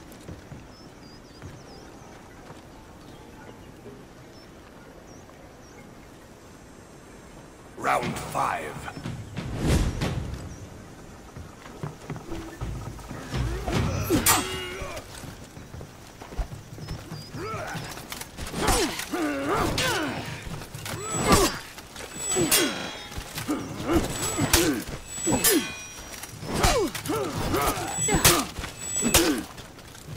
Round five.